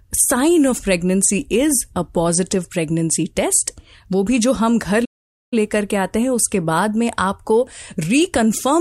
sign of pregnancy is a positive pregnancy test वो भी जो हम घर लेकर के आते हैं उसके बाद में आपको रिकन्फर्म